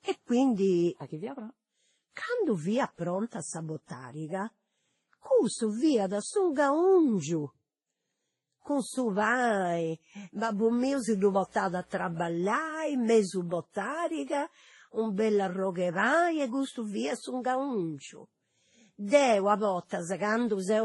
E quindi Candu fia pronta sa botariga, cussu fiat su ingaungiu, cun su pani. Babbu miu si ddu portat a traballai mesu botariga, u' bellu arrogh'e pani e custu fiat su ingaungiu. Deu a bortas, candu seu